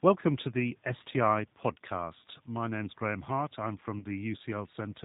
Welcome to the STI podcast. My name's Graham Hart. I'm from the UCL Centre